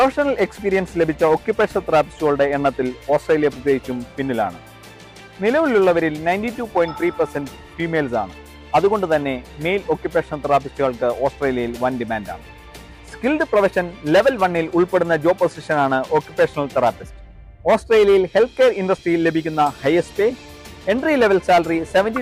professional experience ലഭിച്ച occupation തെറാപ്പിസ്റ്റുകളുടെ എണ്ണത്തിൽ ഓസ്ട്രേലിയ പ്രത്യേകിച്ചും പിന്നിലാണ് നിലവിലുള്ളവരിൽ ninety two point three percent females ആണ് അതുകൊണ്ട് തന്നെ മെയിൽ ഒക്യുപേഷൻ തെറാപ്പിസ്റ്റുകൾക്ക് ഓസ്ട്രേലിയയിൽ വൻ ഡിമാൻഡാണ് സ്കിൽഡ് പ്രൊഫഷൻ ലെവൽ വണ്ണിൽ ഉൾപ്പെടുന്ന ജോബ് പൊസിഷനാണ് ഒക്യുപേഷണൽ തെറാപ്പിസ്റ്റ് ഓസ്ട്രേലിയയിൽ ഹെൽത്ത് കെയർ ഇൻഡസ്ട്രിയിൽ ലഭിക്കുന്ന highest pay entry level salary seventy